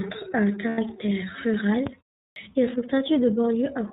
entre un caractère rural et son statut de banlieue en